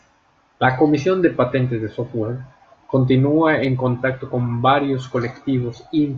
La Comisión de Patentes de Software continúa en contacto con varios colectivos